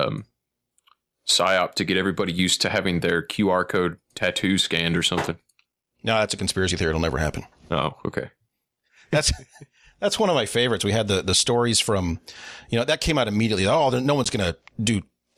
um, psyop to get everybody used to having their QR code tattoo scanned or something. No, that's a conspiracy theory. It'll never happen. Oh, okay. That's that's one of my favorites. We had the the stories from, you know, that came out immediately. Oh, no one's gonna do